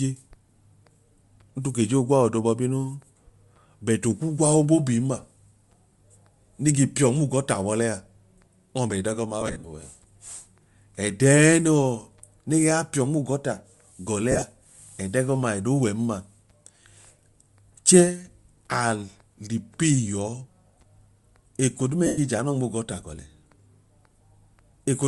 ntu k'eje ogwa w'ọdo bọbi non but oku gwa obobin ma ne ge piọ nmuu gutter w'ọlẹa, ọọma ẹdẹgọma wẹdo wẹn. ẹdẹẹ nọọ ege ga piọọ nm'ugọta gọlẹa ẹdẹgọma aboo wẹn ma chẹẹ a l'ipeyi yọọ, eko duuma ege ja nọọ nmuugọta gọlẹ, ekoduuma